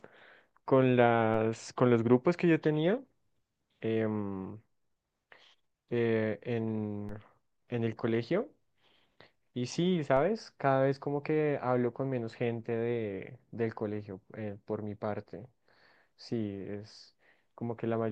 con las, con los grupos que yo tenía em, eh, en, en el colegio. Y sí, ¿sabes? Cada vez como que hablo con menos gente de, del colegio eh, por mi parte. Sí, es como que la